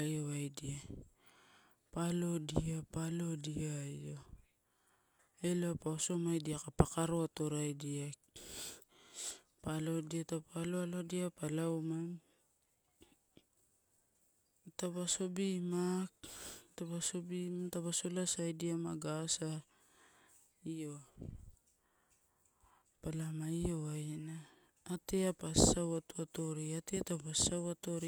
waidai pa allodia, pa alodia, eloai pa osomadia ka pa karo atoraidia pa alodia tauupa aloalo aidia pa lauma. Taupa sobima taupa solasaidiama aga asai lo palamo io waina, ateai pa sasau ato atoria.